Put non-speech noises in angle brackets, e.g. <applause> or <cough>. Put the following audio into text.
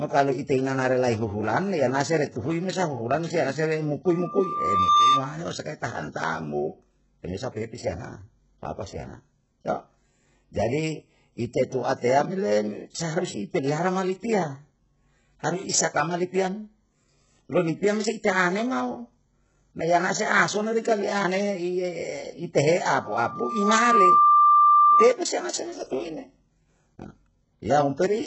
Mo kalu ite inanare lai huhulan yanase retuhui me sa huhulan yanase re mukui mukui, <hesitation> mukui maneo osakae tahan tambo, pe mesa pepe se anam papa si anam. <hesitation> Jadi itetu ateyame le saharus i pelihara ma lipia, harus isaka ma lipia me, lo lipia me se i anemao, na yanase asona re kali ane i <hesitation> tehe apu apu imare. Pepe seana se me satu ine, <hesitation> ya umperisa